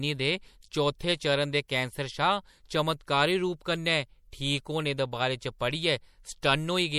दे चौथे चरणै दे कैंसर शा चमत्कारी रूप कन्नै ठीक होने दे बारे च पढ़ियै सटन्न होई